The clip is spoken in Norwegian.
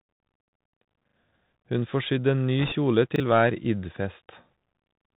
Hun får sydd en ny kjole til hver Id-fest.